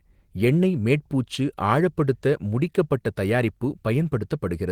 எண்ணெய் மேட் பூச்சு ஆழப்படுத்த முடிக்கப்பட்ட தயாரிப்பு பயன்படுத்தப்படுகிறது.